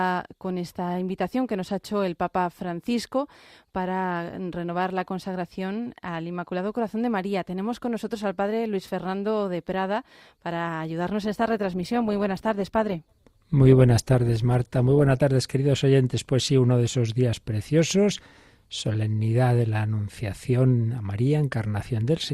con esta invitación que nos ha hecho el Papa Francisco para renovar la consagración al Inmaculado Corazón de María. Tenemos con nosotros al Padre Luis Fernando de Prada para ayudarnos en esta retransmisión. Muy buenas tardes, Padre. Muy buenas tardes, Marta. Muy buenas tardes, queridos oyentes. Pues sí, uno de esos días preciosos, solemnidad de la Anunciación a María, encarnación del